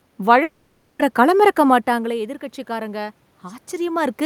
வழக்கமா களமிறக்க மாட்டாங்களே எதிர்க்கட்சிகாரங்க, ஆச்சிரியமா இருக்கு